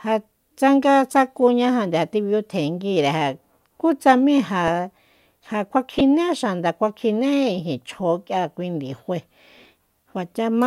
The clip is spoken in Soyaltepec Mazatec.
je tsanga sakuñajande ja tjibiyutjenguire kú tsajmi ja kjuakjiné xanda kjuakjiné chjoo kꞌia kui ndifue kuacha ma